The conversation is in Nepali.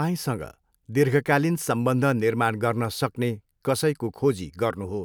तपाईँसँग दीर्घकालीन सम्बन्ध निर्माण गर्न सक्ने कसैको खोजी गर्नुहोस्।